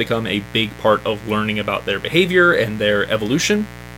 become a big part of learning about their behavior and their evolution.